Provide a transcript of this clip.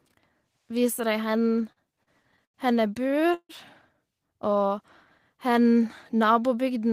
Vise dem hen hen jeg bor, og hen nabobygdene